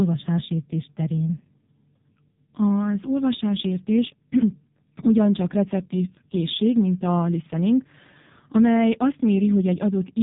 olvasásértés terén? Az olvasásértés ugyancsak receptív készség, mint a listening, amely azt méri, hogy egy adott